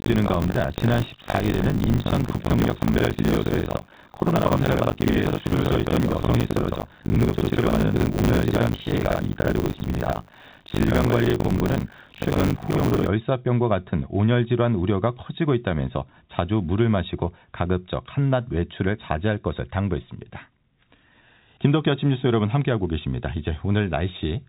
이어지는 가운데 지난 14일에는 인천 부평역 선별진료소에서 코로나 검사를 받기 위해서 줄을 서 있던 여성이 쓰러져 응급조치를 받는 등 온열질환 피해가 잇따르고 있습니다. 질병관리본부는 최근 폭염으로 열사병과 같은 온열질환 우려가 커지고 있다면서 자주 물을 마시고 가급적 한낮 외출을 자제할 것을 당부했습니다. 김덕기 아침 뉴스 여러분 함께하고 계십니다. 이제 오늘 날씨